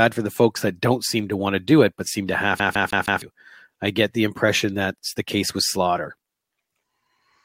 bad for the folks that don't seem to want to do it, but seem to have to. I get the impression that's the case with Slaughter.